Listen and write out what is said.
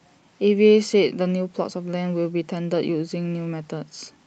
A V A said the new plots of land will be tendered using new methods